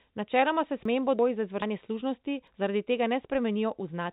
Načeloma se spremembo pogoji za izvrševanje služnosti zaradi tega ne spremenijo v